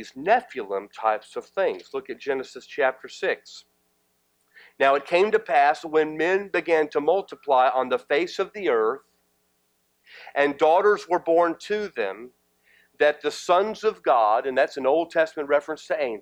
Nephilim types of things. Look at Genesis chapter 6. Now it came to pass when men began to multiply on the face of the earth, and daughters were born to them, that the sons of God, and that's an Old Testament reference to